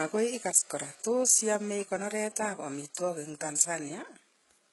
Magoi igas kora, tos yame konoret ab amitwogik eng Tansania